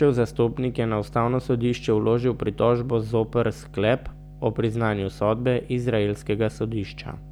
zastopnik je na ustavno sodišče vložil pritožbo zoper sklep o priznanju sodbe izraelskega sodišča.